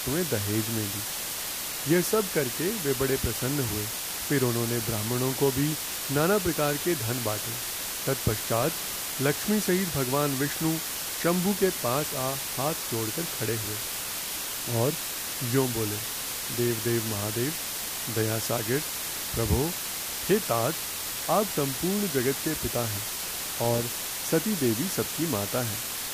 वस्तुएं दहेज में दी यह सब करके वे बड़े प्रसन्न हुए फिर उन्होंने ब्राह्मणों को भी नाना प्रकार के धन बांटे तत्पश्चात लक्ष्मी सहित भगवान विष्णु शंभु के पास आ हाथ जोड़कर खड़े हुए और यों बोले देव देव महादेव दया सागर प्रभो हे तात आप संपूर्ण जगत के पिता हैं और सती देवी सबकी माता हैं